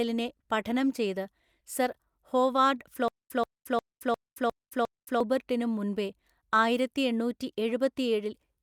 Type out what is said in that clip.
പഠനം ചെയ്തു sir Howard Flory ജൗബർട്ടിനും മുൻപേ ആയിരത്തിഎണ്ണൂറ്റിഎഴുപത്തിഎഴില്‍